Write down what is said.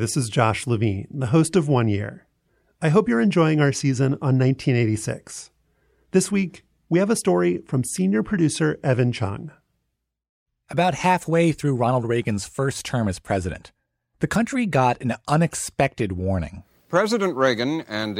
this is Josh Levine, the host of One Year. I hope you're enjoying our season on 1986. This week, we have a story from senior producer Evan Chung. About halfway through Ronald Reagan's first term as president, the country got an unexpected warning. President Reagan and